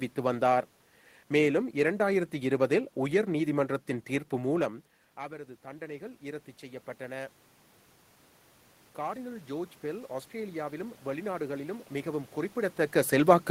தெரிவித்து வந்தார் மேலும் இரண்டாயிரத்தி இருபதில் உயர் நீதிமன்றத்தின் தீர்ப்பு மூலம் அவரது தண்டனைகள் இரத்து செய்யப்பட்டன கார்டினல் ஜோர்ஜ் பெல் ஆஸ்திரேலியாவிலும் வெளிநாடுகளிலும் மிகவும் குறிப்பிடத்தக்க செல்வாக்குமிக்க